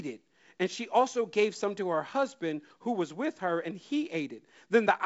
it. And she also gave some to her husband who was with her, and he ate it. Then the